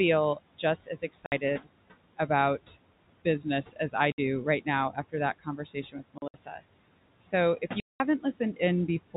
feel just as excited about business as I do right now after that conversation with Melissa. So, if you haven't listened in